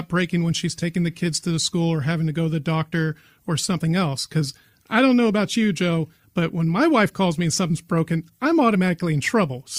breaking when she's taking the kids to the school or having to go to the doctor or something else. Because I don't know about you, Joe, but when my wife calls me and something's broken, I'm automatically in trouble.